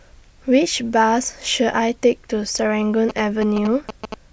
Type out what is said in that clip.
Which Bus should I Take to Serangoon Avenue